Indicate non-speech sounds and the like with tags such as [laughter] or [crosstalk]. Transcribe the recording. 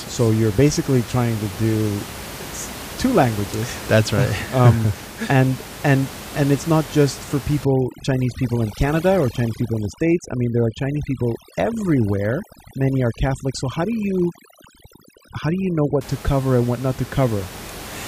Yes. So you're basically trying to do two languages. That's right. um, [laughs] and and and it's not just for people Chinese people in Canada or Chinese people in the states. I mean, there are Chinese people everywhere. Many are Catholic. So how do you how do you know what to cover and what not to cover?